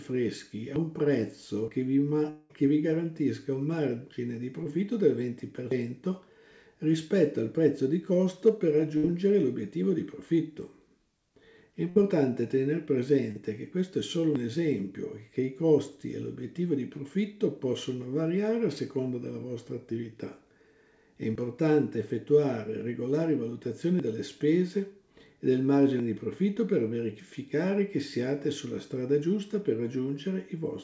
freschi a un prezzo che vi, che vi garantisca un margine di profitto del 20% rispetto al prezzo di costo per raggiungere l'obiettivo di profitto. È importante tenere presente che questo è solo un esempio e che i costi e l'obiettivo di profitto possono variare a seconda della vostra attività. È importante effettuare regolari valutazioni delle spese e del margine di profitto per verificare che siate sulla strada giusta per raggiungere i vostri